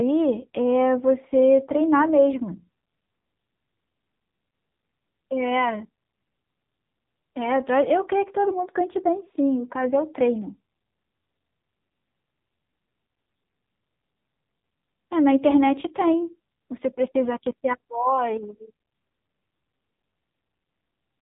aí é você treinar mesmo. É, é, do- eu creio que todo mundo cante bem, sim. O caso é o treino. É, na internet tem. Você precisa aquecer a voz,